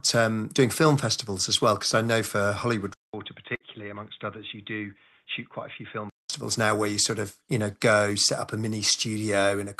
um, doing film festivals as well, because I know for Hollywood Reporter, particularly amongst others, you do shoot quite a few film festivals now, where you sort of you know go set up a mini studio in a